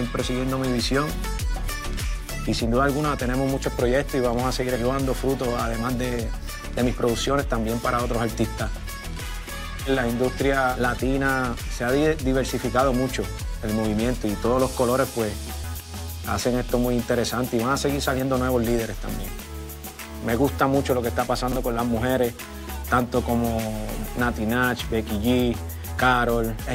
siempre siguiendo mi visión y sin duda alguna tenemos muchos proyectos y vamos a seguir llevando frutos, además de, mis producciones, también para otros artistas. La industria latina se ha diversificado mucho el movimiento y todos los colores pues hacen esto muy interesante y van a seguir saliendo nuevos líderes también. Me gusta mucho lo que está pasando con las mujeres, tanto como Nati Nach, Becky G, Carol,